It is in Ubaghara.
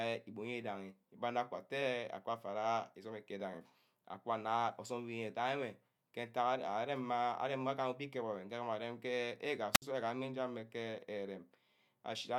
îbon idanhe mbe amor akak atte akak vera îsume îwudanghi akwa anad isume we idaí ewe ken íntack enh arema obîaha îkep oven arem ke orsuso wer ke ere-rem ashi